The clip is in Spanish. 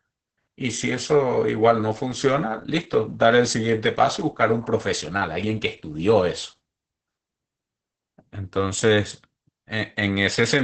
Y si eso igual no funciona, listo, dar el siguiente paso y buscar un profesional, alguien que estudió eso. Entonces, en, en ese